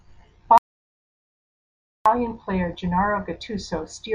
Following Italian player Gennaro Gattuso steered